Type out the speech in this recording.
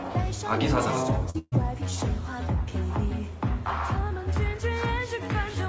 자기 사자 진짜 맛있다